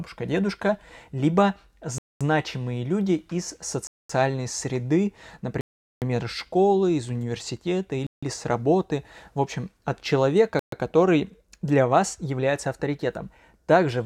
бабушка, дедушка, либо значимые люди из социальной среды, например, из школы, из университета или с работы, в общем, от человека, который для вас является авторитетом. Также в